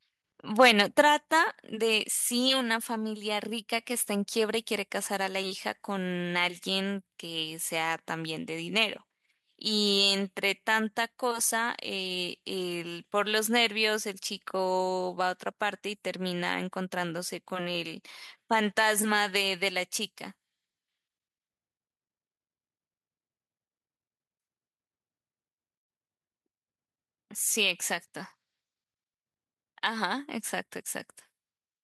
Bueno, trata de sí una familia rica que está en quiebra y quiere casar a la hija con alguien que sea también de dinero. Y entre tanta cosa, eh, el- por los nervios, el chico va a otra parte y termina encontrándose con el fantasma de, de la chica. Sí, exacto. Ajá, exacto, exacto.